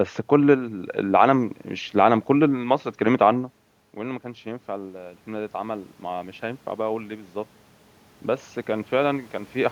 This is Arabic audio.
بس كل ال- العالم مش العالم كل مصر اتكلمت عنه وانه ما كانش ينفع ال- الفيلم ده يتعمل مع مش هينفع بقى اقول ليه بالظبط بس كان فعلا كان في